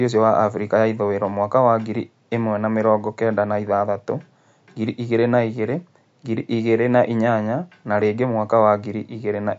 ũcio wa Afirika ithũiro mwaka wa ngiri ĩmwe na mĩrongo-kenda na ithathatũ, ngiri igĩrĩ na igĩrĩ, ngiri igĩrĩ na inyanya, na rĩngĩ mwaka wa ngiri igĩrĩ na